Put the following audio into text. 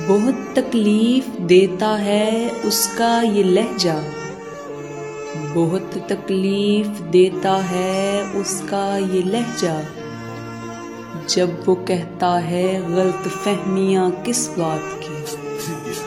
बहुत तकलीफ देता है उसका ये लहजा बहुत तकलीफ देता है उसका ये लहजा जब वो कहता है गलत फहमियाँ किस बात की